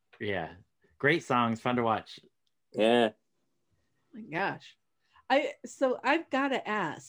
yeah, great songs, fun to watch. Yeah. Oh my gosh, I so I've got to ask.